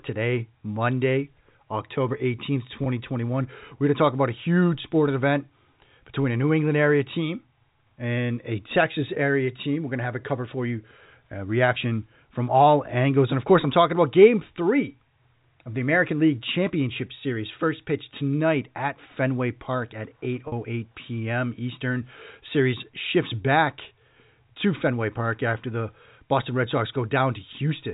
today, Monday, October 18th, 2021. We're going to talk about a huge sporting event between a New England area team and a Texas area team. We're going to have it covered for you, uh, reaction from all angles. And of course, I'm talking about game three of the American League Championship Series. First pitch tonight at Fenway Park at 8:08 p.m. Eastern. Series shifts back to Fenway Park after the Boston Red Sox go down to Houston